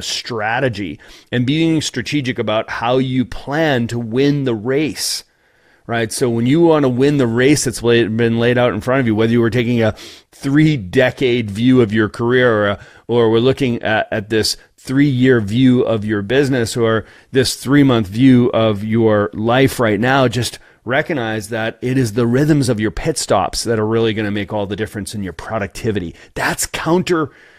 strategy and being strategic about how you plan to win the race right? So when you want to win the race that's laid, been laid out in front of you, whether you were taking a three decade view of your career or, a, or we're looking at, at this three year view of your business or this three month view of your life right now, just recognize that it is the rhythms of your pit stops that are really going to make all the difference in your productivity. That's counter